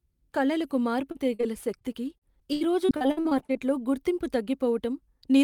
కళలకు మార్పు తేగల శక్తికి ఈ రోజు కళా మార్కెట్లో గుర్తింపు తగ్గిపోవటం